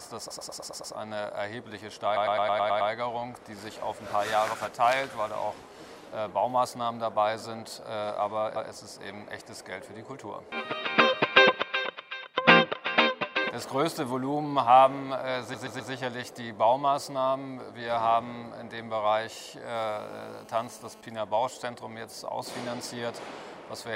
ist das eine erhebliche Steigerung, die sich auf ein paar Jahre verteilt, weil da auch äh, Baumaßnahmen dabei sind. Aber es ist eben echtes Geld für die Kultur. Das größte Volumen haben äh, sicherlich die Baumaßnahmen. Wir haben in dem Bereich äh, Tanz das Pina Bauschzentrum jetzt ausfinanziert, was wir